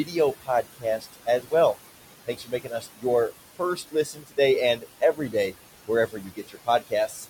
video podcasts as well. Thanks for making us your first listen today and every day, wherever you get your podcasts.